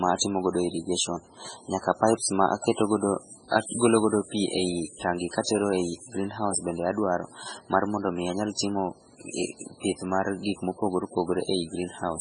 matimogodo irrigation nyaka pipes maketo godo, agolo godo pii ei tangi katero ei green house bende adwaro mar mondo mi anyal timo pith ma gikmopogore opogore ei green house